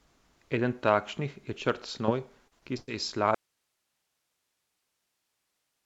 Eden takšnih je Črt Snoj, ki se iz Slavije